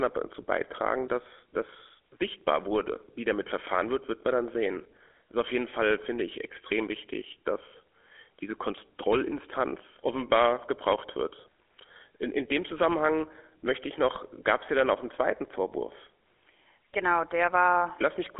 dazu beitragen, dass das sichtbar wurde. Wie damit verfahren wird, wird man dann sehen. Ist auf jeden Fall, finde ich, extrem wichtig, dass diese Kontrollinstanz offenbar gebraucht wird. In, in dem Zusammenhang möchte ich noch, gab es ja dann auch einen zweiten Vorwurf. Genau, der war. Lass mich